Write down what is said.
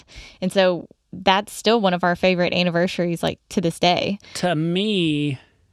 And so that's still one of our favorite anniversaries, like to this day. To me,